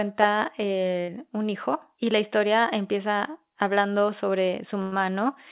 cuenta eh, un hijo. Y la historia empieza hablando sobre su mamá, ¿no?